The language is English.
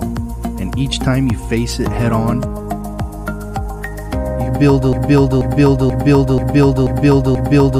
and each time you face it head on, you build a on